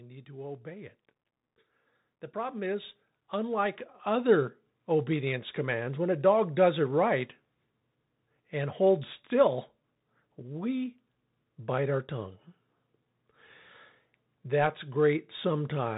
need to obey it. The problem is, unlike other obedience commands, when a dog does it right and holds still, we bite our tongue that's great sometimes,